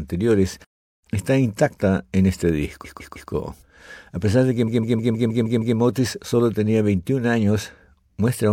anteriores está intacta en este disco. A pesar de que Motis solo tenía 21 años, muestra